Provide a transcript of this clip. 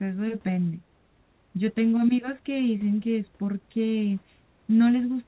sea, eso depende. Yo tengo amigos que dicen que es porque no les gusta